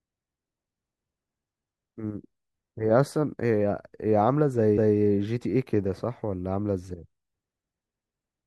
مم. هي اصلا هي هي عاملة زي جي تي ايه كده صح ولا عاملة ازاي